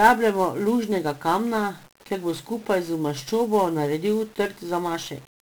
uporabljajmo lužnega kamna, ker bo skupaj z maščobo naredil trd zamašek.